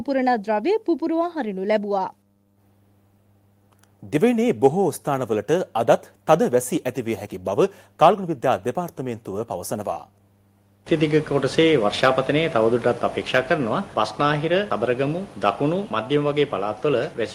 පුපුරණ ද්‍රව්‍ය පුපුරවා හරිනු ලැබුවා. දිවයිනේ බොහෝ ස්ථානවලට අදත් තද වැසි ඇතිවිය හැකි බව කාල්ගුණ විද්‍යා දෙපාර්තමේන්තුව පවසනවා. ත්‍යතික කොටසේ වර්ෂාපතනය තවදුරටත් අපේක්ෂා කරනවා පස්නාහිර අබරගමු දකුණු මධ්‍යම වගේ පළාත්වල වැසි